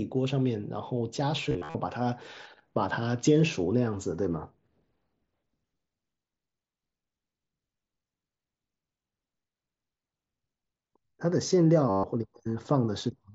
锅上面，然后加水，然后把它把它煎熟那样子，对吗？它的馅料或里面放的是什么